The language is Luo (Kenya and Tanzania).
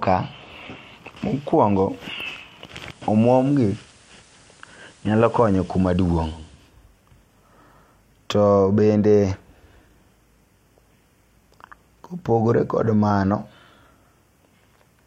kaa mokwongo, omwom ni nyalo konyo kuma duong' . To bende kopogore kod mano,